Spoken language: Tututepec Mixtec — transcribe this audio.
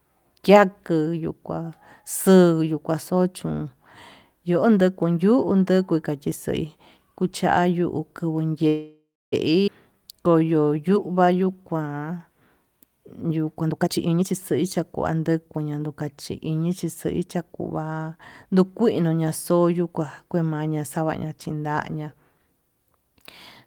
kia kuu yuu kua xuyuu xukua xo'o chon, yo'o yokonyu kuchixei kuchayu kuvuu yeí koyo yuu kua yuu kuan yuu kuachi kachiiñixi xei xakuayukua yuu kachi, iñi xachui kaku va'a ndukuiña xoyo kua kueí, ñavaña xavaña chindaña